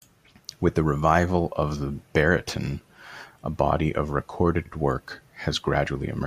With the revival of the baryton, a body of recorded work has gradually